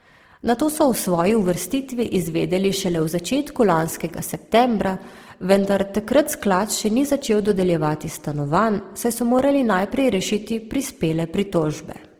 Nato so o svoji uvrstitvi izvedeli šele v začetku lanskega septembra, vendar takrat sklad še ni začel dodeljevati stanovanj, saj so morali najprej rešiti prispele pritožbe.